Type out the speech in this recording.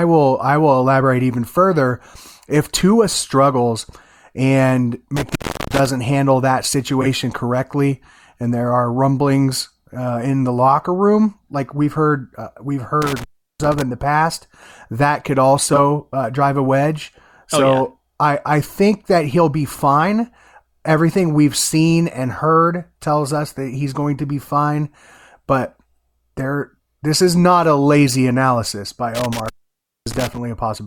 will I will elaborate even further. If Tua struggles and doesn't handle that situation correctly, and there are rumblings uh, in the locker room, like we've heard uh, we've heard in the past, that could also uh, drive a wedge. Oh, so oh, yeah. I I think that he'll be fine. Everything we've seen and heard tells us that he's going to be fine, but there this is not a lazy analysis by definitely a